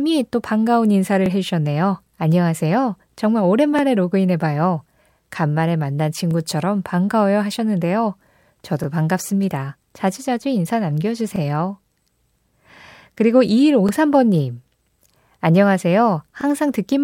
님이 또 반가운 인사를 해주셨네요. 안녕하세요. 정말 오랜만에 로그인해봐요. 간만에 만난 친구처럼 반가워요 하셨는데요. 저도 반갑습니다. 자주자주 인사 남겨주세요. 그리고 2153번님. 안녕하세요. 항상 듣기만